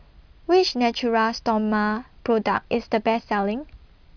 Which Natura Stoma Product IS The Best Selling